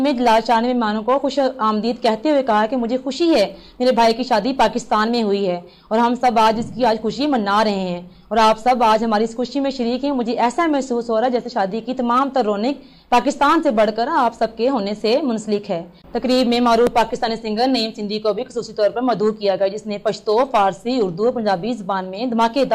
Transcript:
में जलाल शाह ने मेहमानों को खुश आमदीद कहते हुए कहा कि मुझे खुशी है मेरे भाई की शादी पाकिस्तान में हुई है और हम सब आज इसकी आज खुशी मना रहे हैं और आप सब आज हमारी इस खुशी में शरीक हैं मुझे ऐसा महसूस हो रहा है जैसे शादी की तमाम तर रौनक पाकिस्तान से बढ़कर आप सबके होने से मुंसलिक है तकरीब में मरूफ पाकिस्तानी सिंगर नईम सिंधी को भी खसूसी तौर पर मधु किया गया जिसने पश्तो फारसी उर्दू और पंजाबी जबान में धमाकेदार